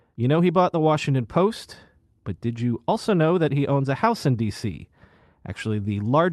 You know, he bought the Washington Post, but did you also know that he owns a house in D.C.? Actually, the